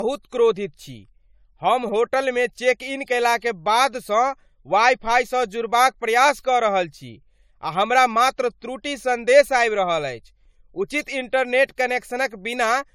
बहुत क्रोधित छी! हम होटलमे चेक इन कयलाक बादसँ वाइ फाइसँ जुड़बाक प्रयास कऽ रहल छी आ हमरा मात्र त्रुटि सन्देश आबि रहल अछि। उचित इंटरनेट कनेक्शनक बिना